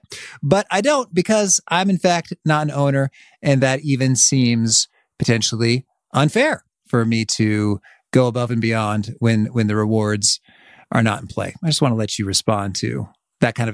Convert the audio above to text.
but I don't because I'm, in fact, not an owner. And that even seems potentially unfair for me to go above and beyond when, when the rewards are not in play. I just want to let you respond to that kind of